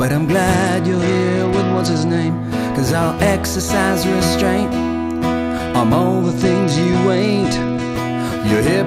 but I'm glad you're here with what's his name. Cause I'll exercise restraint I'm all the things you ain't. You're